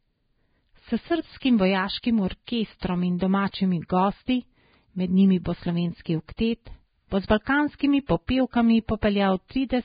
S Srbskim vojaškim orkestrom in domačimi gosti, med njimi bo Slovenski oktet, bo z balkanskimi popevkami popeljal v trideseta